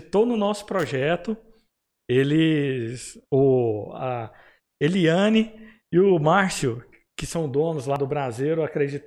no nosso projeto, eles, o, a Eliane e o Márcio, que são donos lá do Braseiro, acreditaram